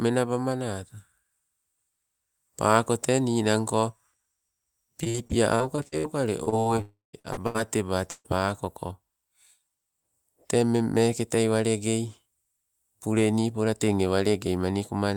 menabamanato, pako te ninnanko, pipia auka teuka ule owepe, abateba te pakoko. Tee mmen meke tei walegei pule nipola teng eh manikumanai